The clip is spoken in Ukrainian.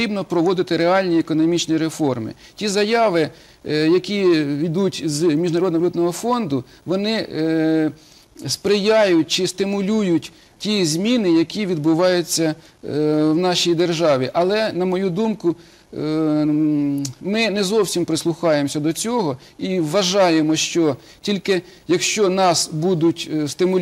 проводити реальні економічні реформи. Ті заяви, які йдуть з Міжнародного валютного фонду, вони сприяють чи стимулюють. Ті зміни, які відбуваються в нашій державі, але на мою думку, Ем, ми не зовсім прислухаємося до цього і вважаємо, що тільки якщо нас будуть е,